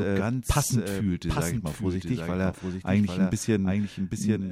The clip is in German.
so ganz äh, passend fühlte, sage ich mal vorsichtig, weil er eigentlich ein bisschen